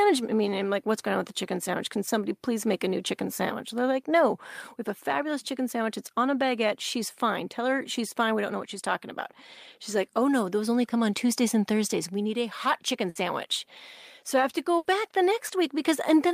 management meeting. I'm like, what's going on with the chicken sandwich? Can somebody please make a new chicken sandwich? they're like, no, we have a fabulous chicken sandwich. It's on a baguette. She's fine. Tell her she's fine. We don't know what she's talking about. She's like, oh no, those only come on Tuesdays and Thursdays. We need a hot chicken sandwich. So I have to go back the next week because, and then